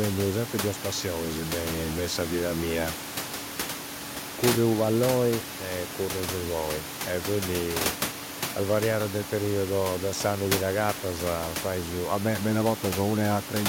tengiu sempri duas passioisi de, me in sa vida mia: curri u palloi e curri u zriboi. E quindi al variare del periodo de s'annu chi t'agattasa faisi, meda ottasa, unu e attra